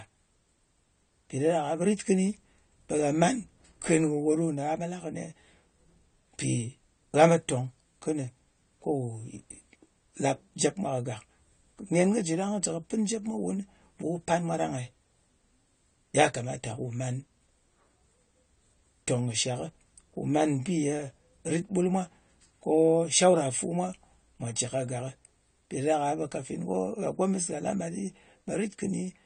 Mpì ɗak-a ɓe rit kɨni, ɓe ghà man ken kɨ wo ɗo gha me la kɨni-e? Mpì gha me tong kɨnɨ kù làp jep mwa kagàk. Nen kɨ jɨ ɗang kɨ jɨ kí pɨn jep mwa nwun, ɓe wu pan mwa rang-e? Ya kamata ku man tong kɨ shakɨ, ko man bi rit ɓul mwa. Ko shawra fu mwa, mwā jɨ kagàkɨ. Mpì ɗa ɗak-a ɓe kàfin ko gha gomɨs gha la mat ɗɨ,